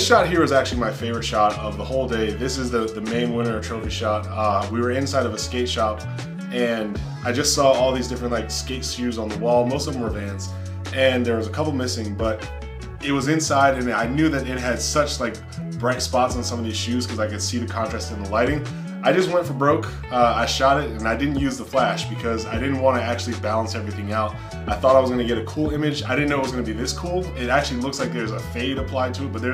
shot here was actually my favorite shot of the whole day. This is the, the main winner trophy shot. Uh, we were inside of a skate shop and I just saw all these different like skate shoes on the wall. Most of them were Vans and there was a couple missing, but it was inside and I knew that it had such like bright spots on some of these shoes because I could see the contrast in the lighting. I just went for broke. Uh, I shot it and I didn't use the flash because I didn't want to actually balance everything out. I thought I was going to get a cool image. I didn't know it was going to be this cool. It actually looks like there's a fade applied to it, but there's